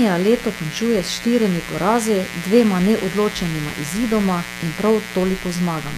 leto končuje s štirimi porazi, dvema neodločenima izidoma in prav toliko zmagami.